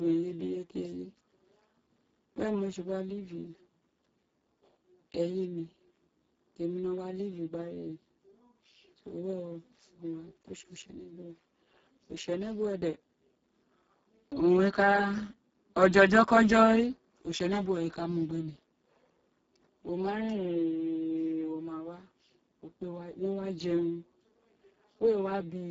dun eye we br ireye kí ireye were mo tse éyèm temi gba no gba rẽ we ira tr a tsí oritsene bu we oritsénèbu wẽ dé owun re ka oje ojo ko oje we oritsénè bu we̱ we owun re̱ ka mu gbene wo ma ren rén ren ren ren wo ma wa wo kpe je urun w̃e wa bí